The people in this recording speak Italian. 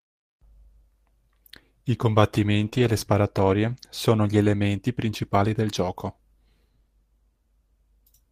I combattimenti e le sparatorie sono gli elementi principali del gioco.